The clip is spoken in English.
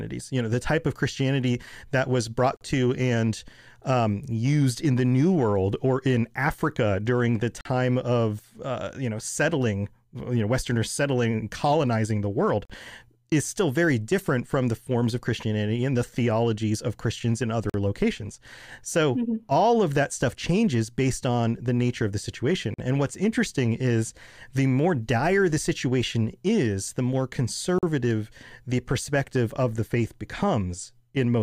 You know, the type of Christianity that was brought to and um, used in the New World or in Africa during the time of uh, you know settling you know Westerners settling colonizing the world is still very different from the forms of Christianity and the theologies of Christians in other locations. So mm-hmm. all of that stuff changes based on the nature of the situation. And what's interesting is the more dire the situation is, the more conservative the perspective of the faith becomes in